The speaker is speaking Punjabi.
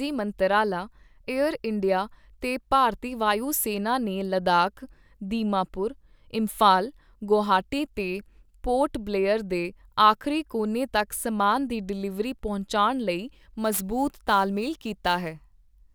ਮੰਤਰਾਲਾ, ਏਅਰ ਇੰਡੀਆ ਤੇ ਭਾਰਤੀ ਵਾਯੂ ਸੈਨਾ ਨੇ ਲੱਦਾਖ, ਦੀਮਾਪੁਰ, ਇੰਫ਼ਾਲ, ਗੁਵਾਹਾਟੀ ਤੇ ਪੋਰਟ ਬਲੇਅਰ ਦੇ ਆਖ਼ਰੀ ਕੋਨੇ ਤੱਕ ਸਮਾਨ ਦੀ ਡਿਲਿਵਰੀ ਪਹੁੰਚਾਉਣ ਲਈ ਮਜ਼ਬੂਤ ਤਾਲਮੇਲ ਕੀਤਾ ਹੈ।